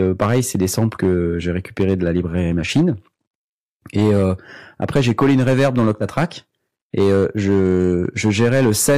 euh, pareil, c'est des samples que j'ai récupérés de la librairie machine. Et euh, après, j'ai collé une reverb dans l'Octatrack. Et je, je, gérais le send